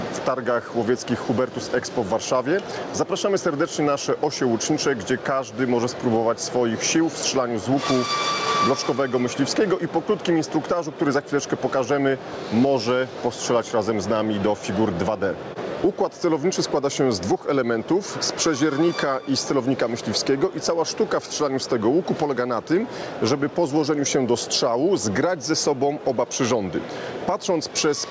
targach łowieckich Hubertus Expo w Warszawie. Zapraszamy serdecznie nasze osie łucznicze, gdzie każdy może spróbować swoich sił w strzelaniu z łuku bloczkowego myśliwskiego i po krótkim instruktażu, który za chwileczkę pokażemy, może postrzelać razem z nami do figur 2D. Układ celowniczy składa się z dwóch elementów, z przeziernika i z celownika myśliwskiego i cała sztuka w strzelaniu z tego łuku polega na tym, żeby po złożeniu się do strzału zgrać ze sobą oba przyrządy. Patrząc przez